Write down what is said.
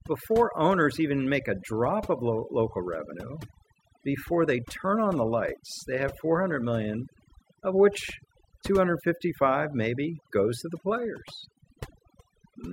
before owners even make a drop of lo- local revenue, before they turn on the lights, they have 400 million, of which 255 maybe goes to the players. Mm,